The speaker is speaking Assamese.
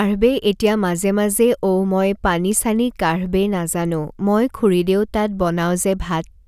কাঢ়বে এতিয়া মাজে মাজে ঔ মই পানী চানী কাঢ়বে নাজানো মই খুৰীদেউ তাত বনাওঁ যে ভাত